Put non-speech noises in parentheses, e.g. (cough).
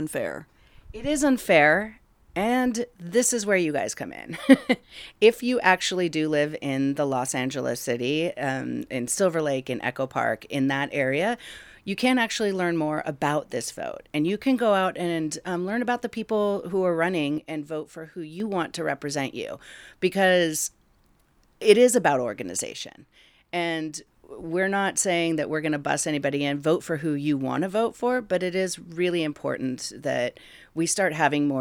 unfair. It is unfair. And this is where you guys come in. (laughs) if you actually do live in the Los Angeles city, um, in Silver Lake, in Echo Park, in that area, you can actually learn more about this vote. And you can go out and um, learn about the people who are running and vote for who you want to represent you because it is about organization. And we're not saying that we're going to bus anybody in, vote for who you want to vote for, but it is really important that we start having more